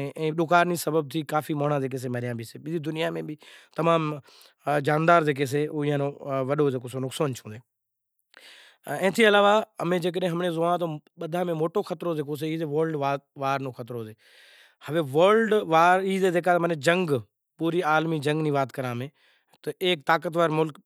ڈکار نی سبب تھی کافی مانڑو مریا شے۔ ایں تھے علاوہ امیں زوئاں موٹو خطرو جو سے ای ورلڈ وار نو خطرو سے، ورلڈ وار ماناں عالمی جنگ نی وات کراں تو ایک طاقتورملک